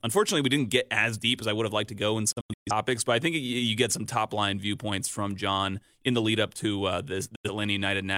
unfortunately, we didn't get as deep as I would have liked to go in some of these topics, but I think you get some top line viewpoints from John in the lead up to uh, this, this Atlanta United